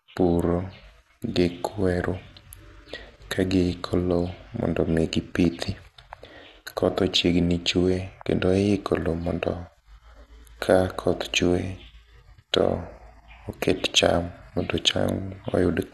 puro gi kweru ka giiko lo mondo omi gipithi. Koth ochiegni chwe kendo iiko lo mondo ka koth chwe to oket cham mondo cham oyud